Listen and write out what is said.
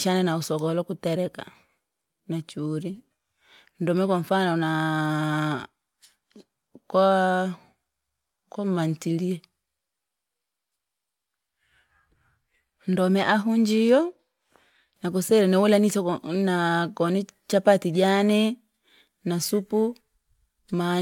na usokolo kutereka, na churi? Ndome kwa mfano, naa! Kwaa! Kwa mama ntilie. Ndo mya- ahunjio? Na kusere ni wulaniso koo naa koni chapati jane! Na supu, ma